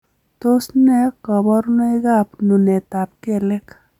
Tos nee koborunoikab nunetab kelek?